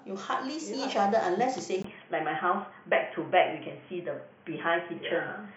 you hardly see each other unless you saying like my house back to back you can see the behind kitchen